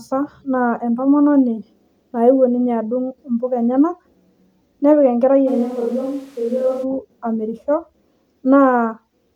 aasa naa, etomononi, nayewuo ninye adung ibuka enyenak nepik enkerai enye ekoriong peyie, elotu amirisho naa,